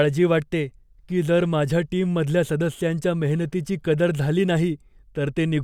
काळजी वाटते की जर माझ्या टीममधल्या सदस्यांच्या मेहनतीची कदर झाली नाही तर ते निघून